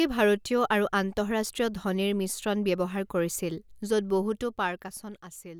ভাৰতীয় আৰু আন্তঃৰাষ্ট্ৰীয় ধ্বনিৰ মিশ্ৰণ ব্যৱহাৰ কৰিছিল য'ত বহুতো পাৰকাচন আছিল।